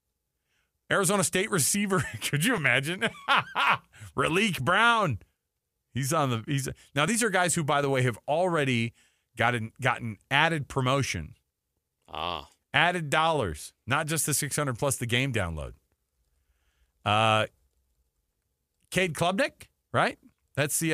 Arizona State receiver. Could you imagine? Relique Brown. He's on the he's now. These are guys who, by the way, have already gotten gotten added promotion. Ah. Added dollars, not just the 600 plus the game download. Uh, Cade Klubnik, right? That's the